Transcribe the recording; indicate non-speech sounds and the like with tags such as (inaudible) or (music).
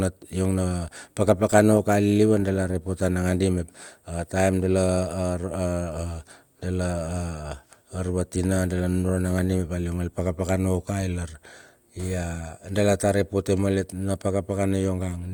nat yong na napakapakana oka lilivan dala repotan nangandi mep ataem dala (hesitation) arvatian dala nunuran nakadi mep iong al pakapakana oka ilar ia, dala ta repote malet na pakapakana yongang